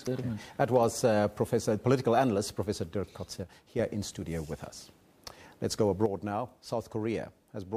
very much. That was uh, Professor, political analyst Professor Dirk Kotze here in studio with us. Let's go abroad now. South Korea has